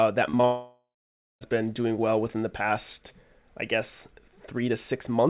uh, that Mono been doing well within the past, I guess, three to six